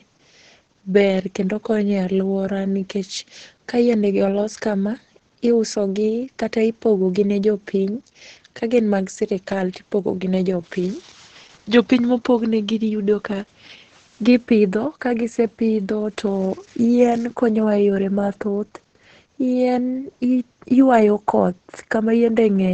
ber kendo konyo e aluora nikech kayiende gi olos kama, iusogi kata ipogo gi ne jopiny ka gin mag sirkal to ipogo negi gin jopiny. Jopiny mopognigi iyudo ka gipidho, ka gisepidho to yien konyowa eyore mathoth. Yien yuayo koth, kama yiende